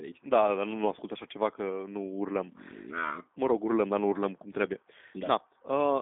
aici. Da, da, dar nu, nu ascult așa ceva că nu urlăm. Na. Da. Mă rog, urlăm, dar nu urlăm cum trebuie. Da. da. Uh,